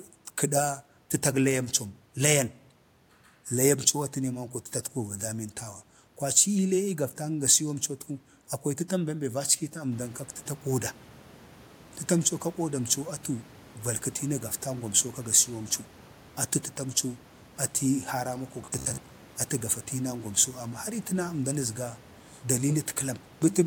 kədaa tətag layamco. atə ne atu va damintawa. kwaci ii liine ii gaftan aasiiwamcotku akwai tətan bem be vackitan əmdan gama tamco ka koda, tətamco ka kodamco ka kodamco atə haramək tətan, atə gafa tiinangwamso amma har atəyi haramak tətan tu gafa tinangamso kwari har ii təna əmdan əzga dalilitkəlam